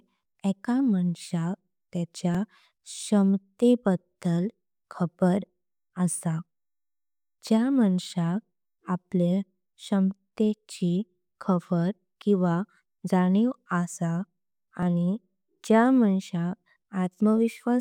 एका माणसाक त्याच्या क्षमता बद्दल। खबर असप ज्या माणसां आपले क्षमता खबर आस्ता। आणि ज्या माणसाक आत्मविश्वास